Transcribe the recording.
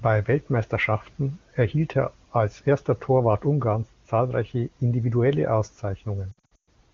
Bei Weltmeisterschaften erhielt er als erster Torwart Ungarns zahlreiche individuelle Auszeichnungen.